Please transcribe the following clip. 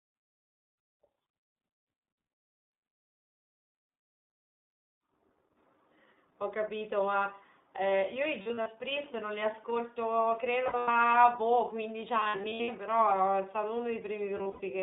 ho capito, ma eh, io i Judas Priest non li ascolto credo da boh, 15 anni, però è stato uno dei primi gruppi